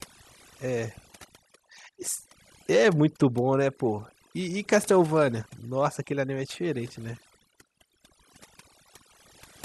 É. Isso É muito bom, né, pô? E, e Castlevania? Nossa, aquele anime é diferente, né?